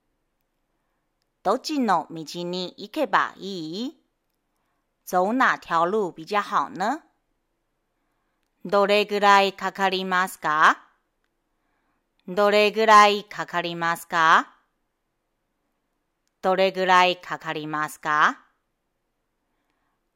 どっちの道に行けばいい走哪条路比较好呢どれぐらいかかりますかどれぐらいかかりますかどれぐらいかかりますか